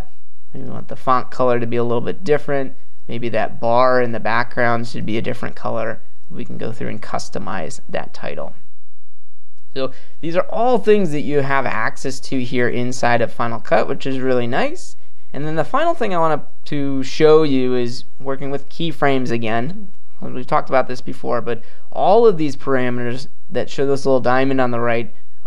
Maybe we want the font color to be a little bit different. Maybe that bar in the background should be a different color. We can go through and customize that title. So these are all things that you have access to here inside of Final Cut, which is really nice. And then the final thing I want to show you is working with keyframes again. We've talked about this before, but all of these parameters that show this little diamond on the right